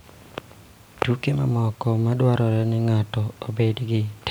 Tuke mamoko ma dwaro ni ng�ato obed gi